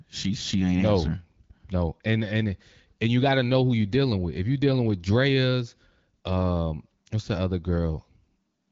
she she ain't no, No, and and and you got to know who you dealing with. If you dealing with Drea's, um, what's the other girl?